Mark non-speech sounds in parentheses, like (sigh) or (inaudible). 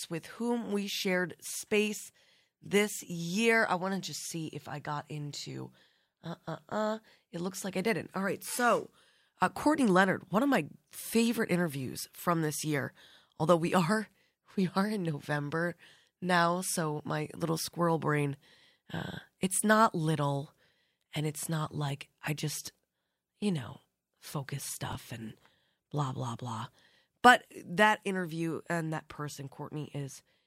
with whom we shared space this year. I want to just see if I got into. Uh uh uh. It looks like I didn't. All right. So, uh, Courtney Leonard, one of my favorite interviews from this year. Although we are (laughs) we are in November now, so my little squirrel brain, uh, it's not little, and it's not like I just, you know, focus stuff and blah blah blah. But that interview and that person, Courtney, is